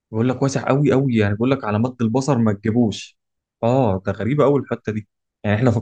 بيقول لك واسع قوي قوي يعني بيقول لك على مد البصر ما تجيبوش آه ده غريبة قوي الحتة دي يعني إحنا في